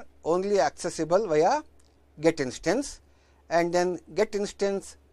only accessible via get instance and then get instance